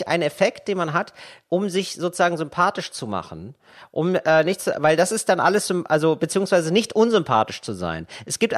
ja. ein Effekt, den man hat, um sich sozusagen sympathisch zu machen, um äh, nichts, weil das ist dann alles, also beziehungsweise nicht unsympathisch zu sein. Es gibt